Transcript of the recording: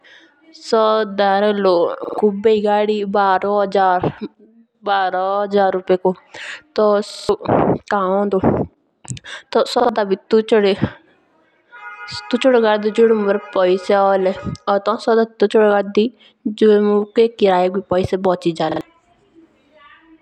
सोडा रोलो खूबी घड़ी बारो हागर रुपे को तो सोडा भी तुछोदो गड्डे जुचोडे नू भर पोइज़ होल।